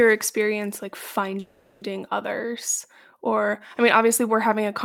your experience like finding others? Or, I mean, obviously, we're having a